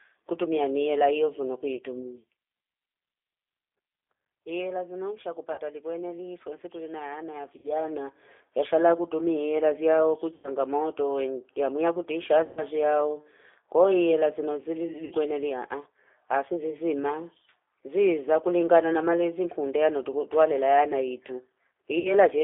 kutumia ni yela, iyo vungu kuitumia. Hii yela zinoucha kupata dikwenye ni isuwezi kulinayana ya pijana. Yashala kutumia hii yela ziao kuchanga moto, yamuia kutisha ziao. Koi hii yela zinoucha zilikwenye ni asisi zima. Zizakulingana na malezi kundeano tuwalela yana itu. Hii yela zinoucha